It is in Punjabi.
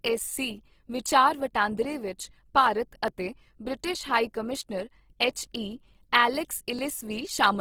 ਐੱਸ ਸੀ ਵਿਚਾਰ ਵਟਾਂਦਰੇ ਵਿੱਚ ਭਾਰਤ ਅਤੇ British high commissioner, H E. Alex Ellis ਵੀ ਸ਼ਾਮਲ